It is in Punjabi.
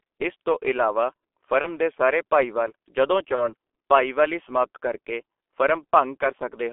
ਇਸ ਤੋਂ ਇਲਾਵਾ ਫਰਮ ਦੇ ਸਾਰੇ ਭਾਈਵਾਲ ਜਦੋਂ ਚਾਹੁੰਣ ਭਾਈਵਾਲੀ ਸਮਾਪਤ ਕਰਕੇ ਫਰਮ ਭੰਗ ਕਰ ਸਕਦੇ